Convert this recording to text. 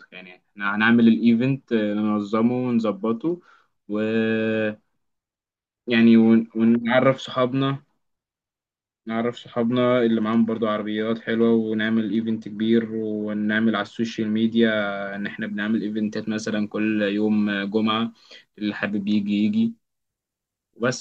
يعني احنا هنعمل الايفنت آه، ننظمه ونظبطه و يعني ون- ونعرف صحابنا نعرف صحابنا اللي معاهم برضه عربيات حلوه ونعمل ايفنت كبير ونعمل على السوشيال ميديا ان احنا بنعمل ايفنتات مثلا كل يوم جمعه اللي حابب يجي يجي وبس